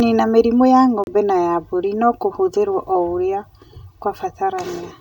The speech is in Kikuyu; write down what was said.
Kũniina mĩrimũ ya ng'ombe na ya mbũri no kũhũthĩrũo o ũrĩa kwabatarania